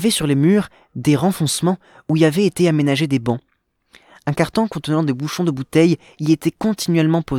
avait sur les murs des renfoncements où y avaient été aménagés des bancs. Un carton contenant des bouchons de bouteilles y était continuellement